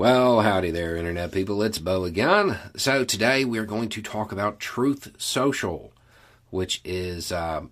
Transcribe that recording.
Well, howdy there, Internet people. It's Bo again. So, today we are going to talk about Truth Social, which is uh,